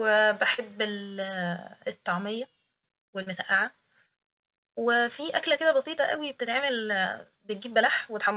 وبحب ال- الطعمية والمسقعة و في أكلة كده بسيطة أوي بتتعمل بتجيب بلح وتحمره في